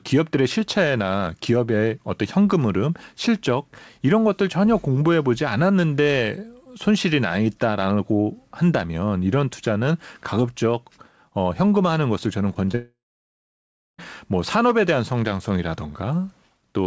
기업들의 실체나 기업의 어떤 현금 흐름, 실적 이런 것들 전혀 공부해 보지 않았는데 손실이 나 있다라고 한다면 이런 투자는 가급적 어, 현금하는 것을 저는 권장해 뭐 산업에 대한 성장성이라던가 또